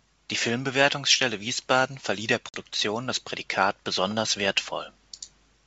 Die Filmbewertungsstelle Wiesbaden verlieh der Produktion das Prädikat "besonders wertvoll".